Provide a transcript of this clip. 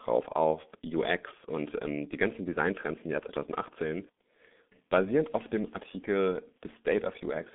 darauf auf UX und ähm, die ganzen Designtrends im Jahr 2018. Basierend auf dem Artikel The State of UX